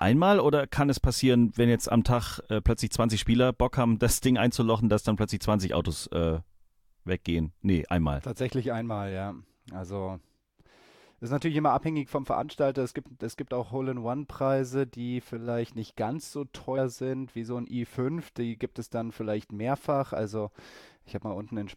einmal oder kann es passieren, wenn jetzt am Tag äh, plötzlich 20 Spieler Bock haben, das Ding einzulochen, dass dann plötzlich 20 Autos äh, weggehen? Nee, einmal. Tatsächlich einmal, ja. Also ist natürlich immer abhängig vom Veranstalter. Es gibt, es gibt auch Hole-in-One-Preise, die vielleicht nicht ganz so teuer sind wie so ein i5. Die gibt es dann vielleicht mehrfach. Also ich habe mal unten in